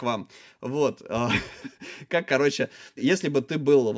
вам. Вот. А, как, короче, если бы ты был